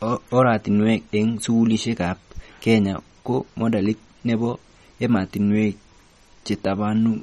oratinwek eng skulishekab Kenya ko modelit nebo ematiwek chetabanukee